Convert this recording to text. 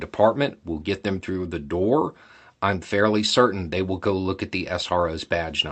department will get them through the door, I'm fairly certain they will go look at the SRO's badge